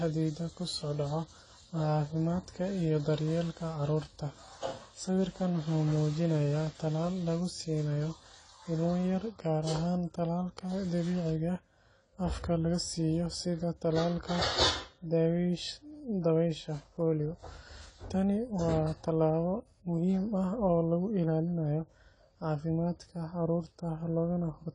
maskaxdayda ku soo dhaca waa caafimaadka iyo daryeelka carruurta. Sawirkan wuxuu muujinayaa talaal lagu siinayo ilmo yar, gaar ahaan talaalka dhibicda afka laga siiyo sida talaalka dabaysha (polio). Tani waa tallaabo muhiim ah oo lagu ilaalinayo caafimaadka carruurta loogana